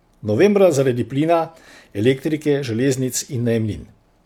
Novembra zaradi plina, elektrike, železnic in najemnin.